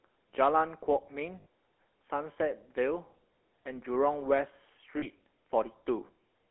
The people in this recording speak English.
Jalan Kwok Min Sunset Vale and Jurong West Street Forty Two